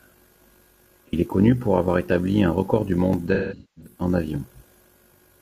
Il est connu pour avoir établit un record du monde d'altitude en avion.